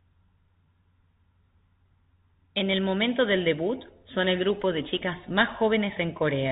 En el momento del debut, son el grupo de chicas más jóvenes en Corea.